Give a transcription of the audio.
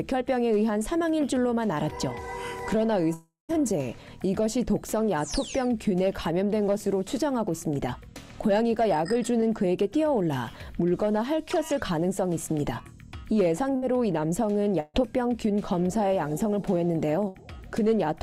백혈병에 의한 사망인 줄로만 알았죠. 그러나 의사들은 현재 이것이 독성 야토병균에 감염된 것으로 추정하고 있습니다. 고양이가 약을 주는 그에게 뛰어올라 물거나 핥혔을 가능성이 있습니다. 이 예상대로 이 남성은 야토병균 검사의 양성을 보였는데요. 그는